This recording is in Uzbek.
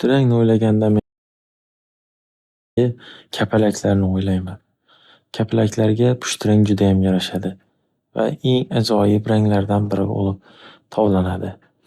rangni o‘ylaganda men kapalaklarni o‘ylayman. Kapalaklarga pushti rang judayam yarashadi va eng ajoyib ranglardan biri bo‘lib tovlanadi.